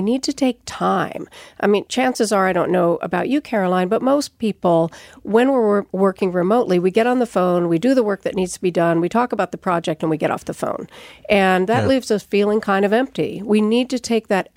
need to take time. I mean, chances are, I don't know about you, Caroline, but most people, when we're working remotely, we get on the phone, we do the work that needs to be done, we talk about the project, and we get off the phone. And that yeah. leaves us feeling kind of empty. We need to take that